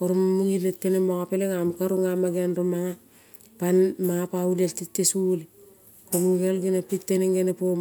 Oro munge rong teneng mongo peleng nga munga ka ningama geniong rong manga pan pa olial tente sole, munge gerel geniong ping teneng ngene